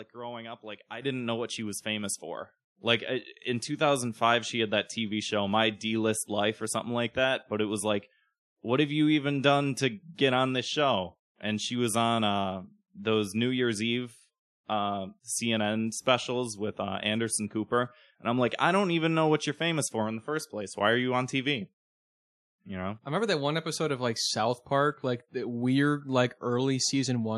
like, growing up, like, I didn't know what she was famous for. Like in 2005, she had that TV show, My D List Life, or something like that. But it was like, what have you even done to get on this show? And she was on uh, those New Year's Eve uh, CNN specials with uh, Anderson Cooper. And I'm like, I don't even know what you're famous for in the first place. Why are you on TV? You know? I remember that one episode of like South Park, like the weird, like early season one